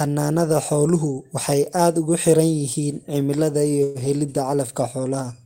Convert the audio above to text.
Xanaanada xooluhu waxay aad ugu xidhan yihiin cimilada iyo helida calafka xoolaha.